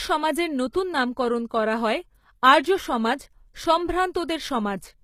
সমাজের নতুন নামকরণ করা হয় আর্য সমাজ সম্ভ্রান্তদের সমাজ।